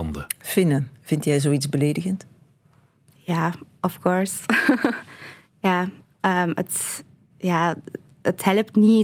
schande. Finne, vind jij zoiets beledigend? Ja, of course. ja, ehm, het, ja, het helpt niet